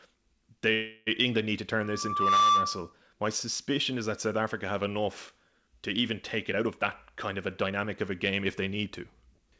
they England need to turn this into an arm wrestle. My suspicion is that South Africa have enough to even take it out of that kind of a dynamic of a game if they need to.